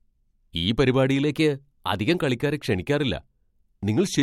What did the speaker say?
! ഈ പരിപാടിയിലേക്ക് അധികം കളിക്കാരെ ക്ഷണിക്കാറില്ല. നിങ്ങൾ